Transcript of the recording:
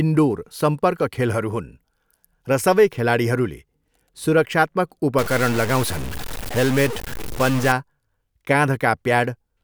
indoor, सम्पर्क खेलहरू हुन् र सबै खेलाडीहरूले सुरक्षात्मक उपकरण लगाउँछन्, हेलमेट, पन्जा, काँधका प्याड